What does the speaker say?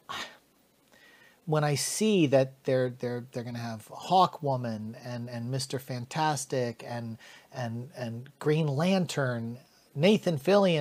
when I see that they're they're they're going to have Hawk Woman and and Mister Fantastic and and and Green Lantern, Nathan Fillion